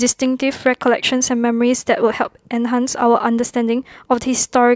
distinctive recollections and memories that would help enhance our understanding of the historical